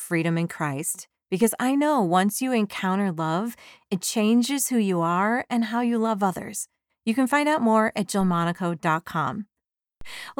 freedom in Christ, because I know once you encounter love, it changes who you are and how you love others. You can find out more at jillmonaco.com.